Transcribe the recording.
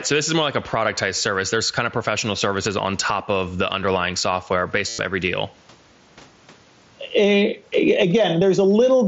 So this is more like a productized service. There's kind of professional services on top of the underlying software based every deal. Eh, again, there's a little